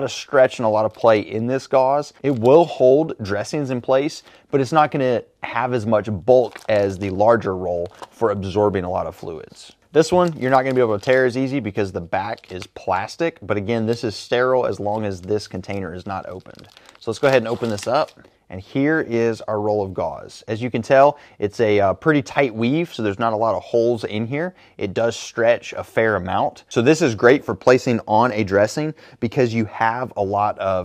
of stretch and a lot of play in this gauze. It will hold dressings in place, but it's not gonna have as much bulk as the larger roll for absorbing a lot of fluids. This one, you're not gonna be able to tear as easy because the back is plastic, but again, this is sterile as long as this container is not opened. So let's go ahead and open this up. And here is our roll of gauze. As you can tell, it's a uh, pretty tight weave, so there's not a lot of holes in here. It does stretch a fair amount. So this is great for placing on a dressing because you have a lot of